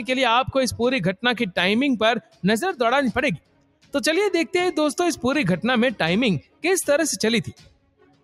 के लिए आपको इस पूरी घटना की टाइमिंग पर नजर दौड़ानी पड़ेगी तो चलिए देखते हैं दोस्तों इस पूरी घटना में टाइमिंग किस तरह से चली थी